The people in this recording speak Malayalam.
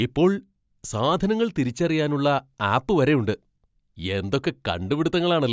ഇപ്പോൾ സാധനങ്ങൾ തിരിച്ചറിയാനുള്ള ആപ്പ് വരെയുണ്ട്, എന്തൊക്കെ കണ്ടുപിടിത്തങ്ങളാണല്ലേ!